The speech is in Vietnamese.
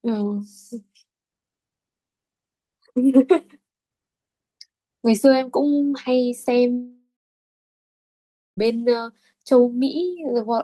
Ừ. Ngày xưa em cũng hay xem bên ờ, châu Mỹ, ờ,